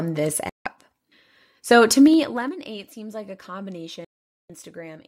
this app? So to me, Lemon 8 seems like a combination Instagram